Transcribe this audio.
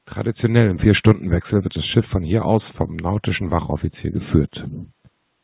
Traditionell im Vier-Stunden-Wechsel wird das Schiff von hier aus vom nautischen Wachoffizier geführt.